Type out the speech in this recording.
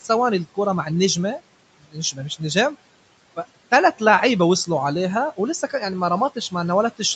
ثواني الكرة مع النجمة نجمة مش نجم فثلاث لعيبة وصلوا عليها ولسه كان يعني ما رمتش ما نولتش